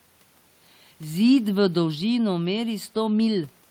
Zid v dolžino meri sto milj.